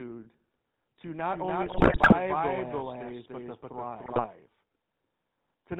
to not only survive the last days, but to thrive. To